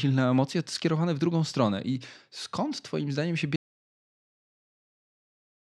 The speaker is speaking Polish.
silne emocje skierowane w drugą stronę. I skąd Twoim zdaniem się bierze